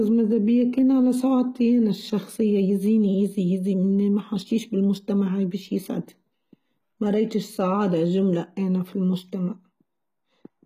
ماذا بيا كان على سعادتي أنا الشخصيه يزيني يزي يزي مني ماحشتيش بالمجتمع بيش يسعد مارايتش السعاده جمله أنا في المجتمع